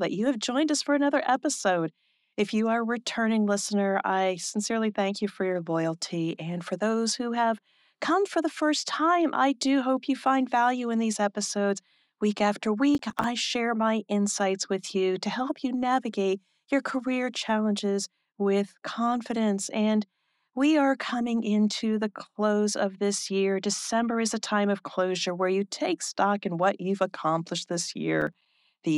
that you have joined us for another episode. If you are a returning listener, I sincerely thank you for your loyalty. And for those who have come for the first time, I do hope you find value in these episodes. Week after week, I share my insights with you to help you navigate your career challenges with confidence. And we are coming into the close of this year. December is a time of closure where you take stock in what you've accomplished this year. The